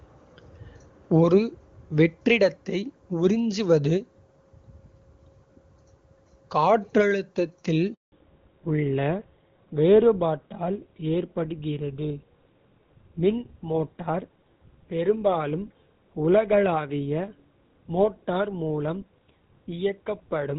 ஒரு வெற்றிடத்தை உறிஞ்சுவது காற்றழுத்தத்தில். உள்ள வேறுபாட்டால் ஏற்படுகிறது மின் மோட்டார். பெரும்பாலும் உலகளாவிய மோட்டார் மூலம். இயக்கப்படும்